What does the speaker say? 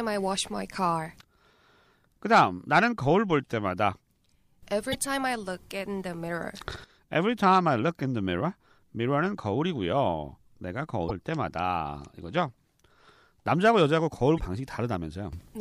I wash my car. 그다음 나는 거울 볼 때마다 Every time I look in the mirror. Every time I look in the mirror. m i 는 거울이고요. 내가 거울을 볼 때마다 이거죠. 남자하고 여자하고 거울 방식이 다르다면서요?